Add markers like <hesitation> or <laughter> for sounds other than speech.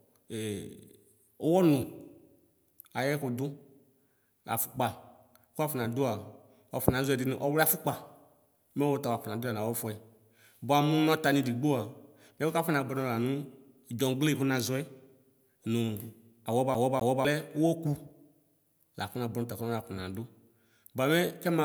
<hesitation> ʋwɔni ayɛkʋdʋ afʋkpa kʋ wafɔnadua wafɔ na zɔ ɛdi nʋ ɔwliafʋkpa mɛ wʋta wafɔ nadʋ ii na wɛfuɛ bʋa mʋ nɔta anidigboa ɛkʋɛ kafɔnabʋɛ nɔ lalanʋ dzɔgle kʋ nazɔɛ nʋ awʋɛ bʋakʋ ɔlɛ ɔwɔkʋ lakʋ napɔ nadʋ bʋamɛ kɛmaxa